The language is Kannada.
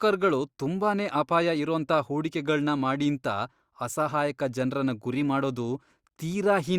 ಬ್ರೋಕರ್ಗಳು ತುಂಬಾನೇ ಅಪಾಯ ಇರೋಂಥ ಹೂಡಿಕೆಗಳ್ನ ಮಾಡೀಂತ ಅಸಹಾಯಕ ಜನ್ರನ್ನ ಗುರಿ ಮಾಡೋದು ತೀರಾ